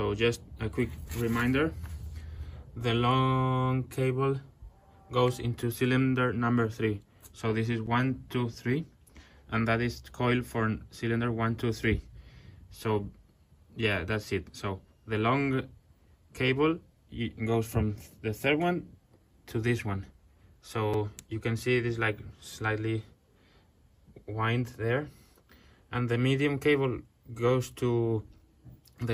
so just a quick reminder the long cable goes into cylinder number three so this is one two three and that is coil for cylinder one two three so yeah that's it so the long cable goes from the third one to this one so you can see this like slightly wind there and the medium cable goes to the